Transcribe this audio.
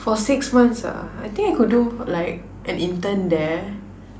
for six months ah I think I could do like an intern there